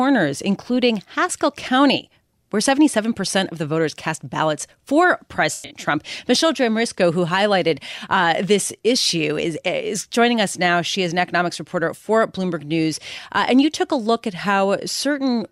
corners, including Haskell County where 77% of the voters cast ballots for President Trump. Michelle Jamrisko, who highlighted uh, this issue, is, is joining us now. She is an economics reporter for Bloomberg News. Uh, and you took a look at how certain